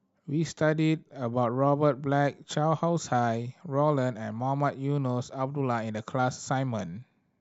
we studied about Robert Black Chow Roland and Mohamed Eunos Abdullah in the class assignment